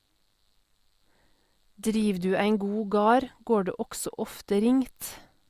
Driv du ein god gard, går det også ofte ringt.